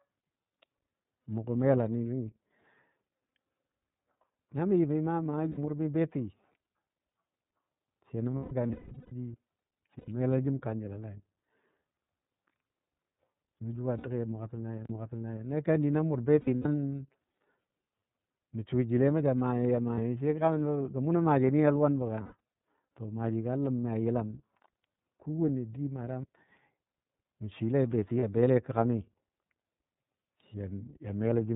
mʊgɔ melali ni. Namə yɨmi maa mana mʊr mi beti, sə yɔnə maa ganle səbənə jii sə melajim kanjəlole, nəngɔ jʊ a dəgi, magatəm nai. Na kandi nan mʊr beti nan mə suwa jile mə ja maa nyo ja maa nyo sai kam nəɓa gɔ munɔ maaji ni a luwanbə ka. To maaji ga ləm a yəlam kowanne di madama mə swɨle beti ya bele a kəgami sə yan mela jim